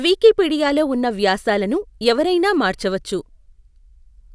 వికీపీడియాలో ఉన్న వ్యాసాలను ఎవరయినా మార్చవచ్చు.